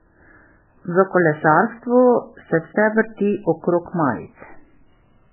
V kolesarstvu se vse vrti okrog majic.